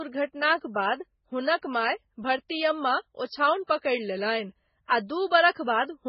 दुर्घटनाक बाद हुनक माय भरतियम्मा ओछाओनि पकड़ि लेलनि आ दू बरख बाद